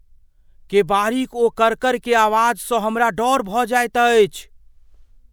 केबाड़ीक ओ करकर के आवाजसँ हमरा डर भऽ जाइत अछि।